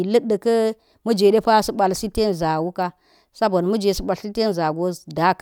yillad daka ma̱ jwe depa sa pal si den za wuka sabomimajwe sa balsi ten za go da